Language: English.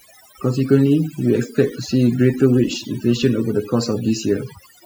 consequently we expect to see greater wage inflation over the course of this year